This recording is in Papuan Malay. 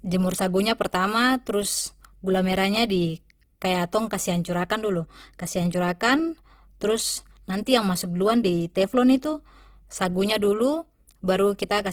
jemur sagunya pertama trus gula merahnya di kaya tong kasih hancur akan dulu kasih hancur akan trus nanti yang masuk duluan di teflon itu sagunya dulu baru kita